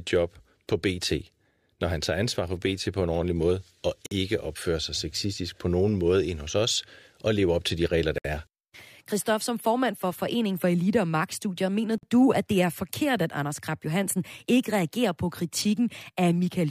job på BT når han tager ansvar for BT på en ordentlig måde, og ikke opfører sig sexistisk på nogen måde ind hos os, og lever op til de regler, der er. Kristof, som formand for Forening for Elite og Magtstudier, mener du, at det er forkert, at Anders Krab Johansen ikke reagerer på kritikken af Michael